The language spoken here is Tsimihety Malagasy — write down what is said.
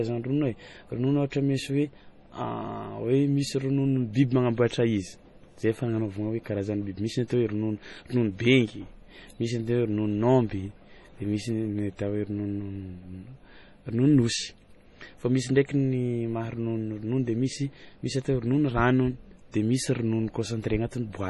karazan'ny ronono ai, ronono ohatra misy hoe hoe misy ronono biby magnamboàtra izy zay fagnanaovagna hoe karazany biby, misy ny atao hoe ronono ronono bengy, misy ny atao hoe rononon'ômby de misy n- ny atao hoe rononon- rononon'osy fa misy ndraiky ny maha-rononon'olono de misy misy atao hoe ronono ranony de misy ronono concentré agnatin'ny boaty